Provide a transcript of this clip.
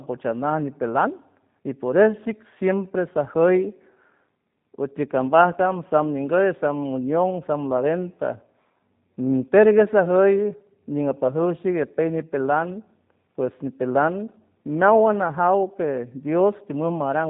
porchanar nipelan y por esi siempre sajoy utrcambayque san miguel san unión san la venta todas esas horas nin apajushgui peiñe ni pelauj pues nipeland meagua majiart que dios timun maram